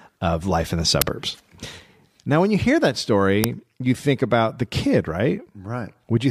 of life in the suburbs. Now, when you hear that story, you think about the kid, right? Right. Would you